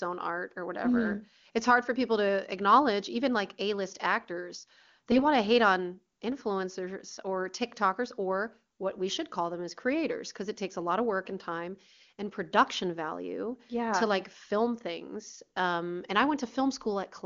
own art or whatever mm-hmm. it's hard for people to acknowledge even like a-list actors they want to hate on influencers or tiktokers or what we should call them as creators because it takes a lot of work and time and production value yeah. to like film things um, and i went to film school at